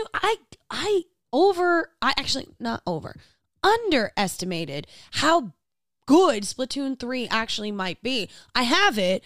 I, I over, I actually, not over, underestimated how good Splatoon 3 actually might be. I have it.